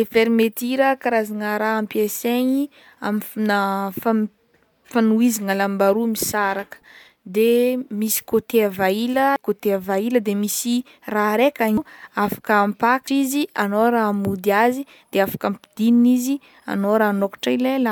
Le fermetira, karazagna raha ampiasaigny am- f- na f fan- fanohizana lamba roa misaraka, de misy coté ava ila ndraiky coté avy ila de misy raha raiky anivo, afaka ampakatra izy agnao ra hamody azy de afaka ampidigniny izy agnao raha anokatra ilay